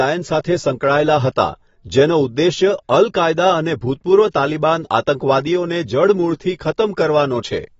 Lion સાથે સંકળાયેલા હતા, જેનો ઉદ્દેશ્ય અલ કાયદા અને ભૂતપૂર્વ તાલિબાન આતંકવાદીઓને જડમૂળથી ખતમ કરવાનો છે.